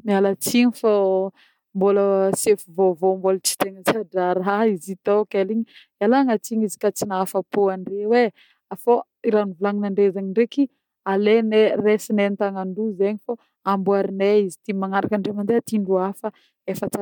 Miala tsigny fô mbôla sefo vôvô mbôla tsy tegna zadraraha izy io tô ke hialagna tsigny izy koà tsy nahafapo andre e. Fô raha nivolagninandre zegny ndreky aleneh, resineh antagnandroy zegny fo, amboarineh izy ty amin'ny magnaraka indre mandeha ty andro hafa efa